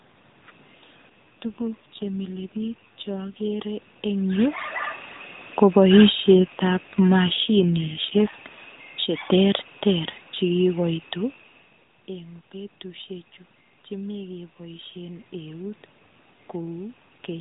Tuguk che milebich chogere eng yu koboisiet ab mashinisiek cheterter che kiboitu eng betusiechu chemekeboisie eut kou keny.